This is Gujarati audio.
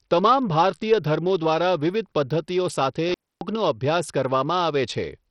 તમામ ભારતીય ધર્મો દ્વારા વિવિધ પદ્ધતિઓ સાથે યોગનો અભ્યાસ કરવામાં આવે છે.